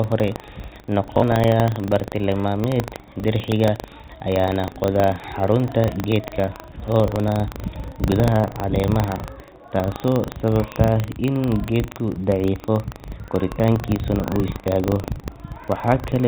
hore noqonaya bartilmaameed, dirxiga ayaana qoda xarunta geedka oo cuna gudaha caleemaha, taasoo sababta in geedku daciifo, koritaankiisana uu istaago. Waxaa kale